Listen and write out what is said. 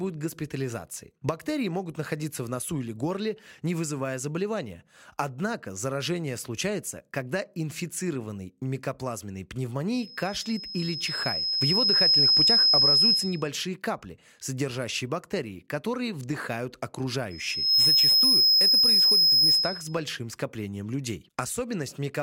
госпитализации. Бактерии могут находиться в носу или горле, не вызывая заболевания. Однако заражение случается, когда инфицированный микоплазменной пневмонией кашляет или чихает. В его дыхательных путях образуются небольшие капли, содержащие бактерии, которые вдыхают окружающие. Зачастую это происходит в местах с большим скоплением людей. Особенность